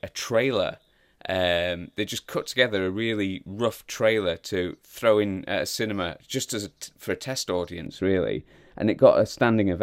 a trailer. Um, they just cut together a really rough trailer to throw in a cinema just as a t- for a test audience, really, and it got a standing